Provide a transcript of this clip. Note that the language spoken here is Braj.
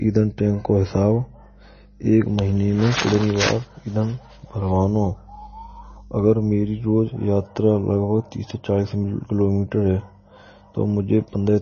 idhantank ko hisab ek mahine ma kitni bar idhan bharwano agar meri roj yatra lagbhag tees se chaalis kilometer h to mujhe pandrah